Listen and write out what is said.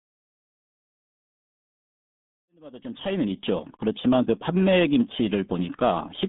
재료값만. 예. 예. 어, 반면에 이제 브랜드마다 좀 차이는 있죠. 그렇지만 그 판매 김치를 보니까